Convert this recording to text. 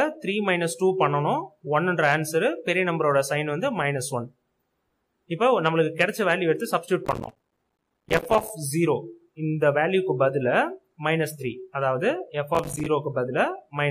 three minus two பண்ணணும் ஒன்னுன்ற answer பெரிய நம்பரோட சைன் வந்து மைனஸ் ஒன் இப்போ நம்மளுக்கு கிடைச்ச வேல்யூ எடுத்து சப்ஸ்டியூட் பண்ணோம் எஃப் ஆஃப் ஜீரோ இந்த வேல்யூக்கு பதில மைனஸ் த்ரீ அதாவது எஃப் ஆஃப் ஜீரோக்கு பதில